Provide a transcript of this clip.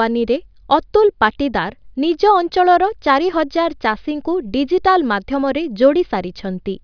ବଡ଼ୱାନୀରେ ଅତୁଲ ପାଟୀଦାର ନିଜ ଅଂଚଳର ଚାରି ହଜାର ଚାଷୀଙ୍କୁ ଡିଜିଟାଲ୍ ମାଧ୍ୟମରେ ଯୋଡ଼ିସାରିଛନ୍ତି